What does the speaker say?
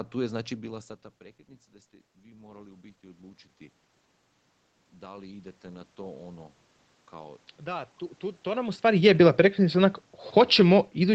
tu je znači bila sad ta prekretnica da ste vi morali u biti odlučiti da li idete na to ono kao... Da, tu, tu, to nam u stvari je bila prekretnica, onak, hoćemo idući